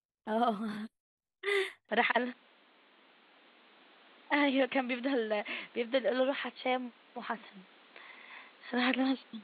اه راح قال ايوه كان بيفضل بيفضل يقول له روح هتشام وحسن راح